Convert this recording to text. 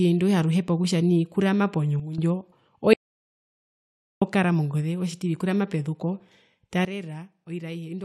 tjiri indo ruhepa kutja kurama punyungu ndjo uriri oi okakara mongoze otjitivi kurama pezuko oiri aihe otjitivi tarera indo